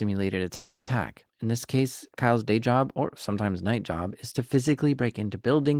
simulated attack. In this case, Kyle's day job, or sometimes night job, is to physically break into buildings